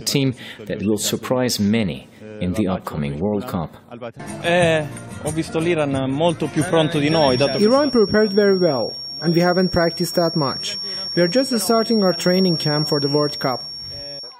team that will surprise many in the upcoming World Cup. Eh, Iran prepared very well and we haven't practiced that much. We are just starting our training camp for the World Cup.